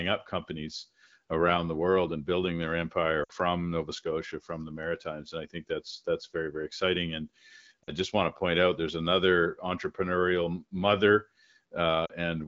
up companies around the world and building their empire from Nova Scotia, from the Maritimes. And I think that's that's very very exciting. And just want to point out there's another entrepreneurial mother. Uh, and